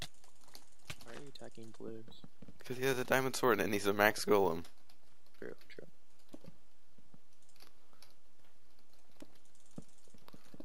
Why are you attacking blues? Because he has a diamond sword and he's a max golem. True, true.